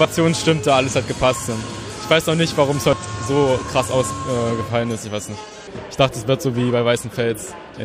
Motivation stimmte, alles hat gepasst. Und ich weiß noch nicht, warum es heute so krass ausgefallen ist. Ich weiß nicht. Ich dachte, es wird so wie bei Weißenfels in